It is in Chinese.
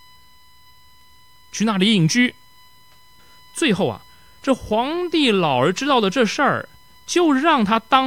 去那里隐居。最后啊，这皇帝老儿知道的这事儿，就让他当